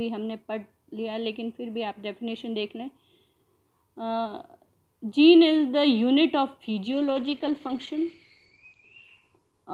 भी हमने पढ़ लिया लेकिन फिर भी आप डेफिनेशन देख लें gene is the unit of physiological function